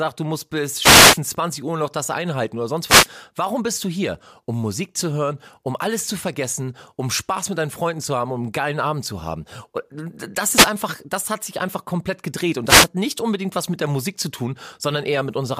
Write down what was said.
sagt, du musst bis spätestens 20 Uhr noch das einhalten oder sonst was. Warum bist du hier? Um Musik zu hören, um alles zu vergessen, um Spaß mit deinen Freunden zu haben, um einen geilen Abend zu haben. Das ist einfach, das hat sich einfach komplett gedreht und das hat nicht unbedingt was mit der Musik zu tun, sondern eher mit unserer